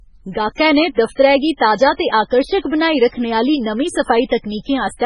गाह्कै ने दफतरै गी ताजा ते आकर्शक बनाई रक्खने आह्‌ली नमीं सफाई तकनीकें आस्तै